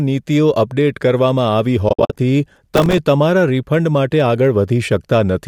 નીતિઓ અપડેટ કરવામાં આવી હોવાથી, તમે તમારા રિફંડ માટે આગળ વધી શકતા નથી,